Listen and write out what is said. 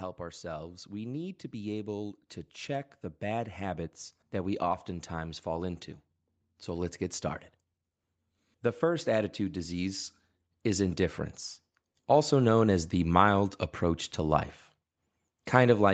help ourselves, we need to be able to check the bad habits that we oftentimes fall into. So let's get started. The first attitude disease is indifference, also known as the mild approach to life. Kind of